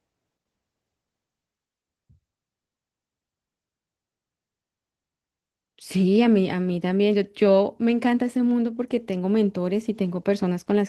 sí, a mí, a mí también, yo, yo me encanta ese mundo porque tengo mentores y tengo personas con las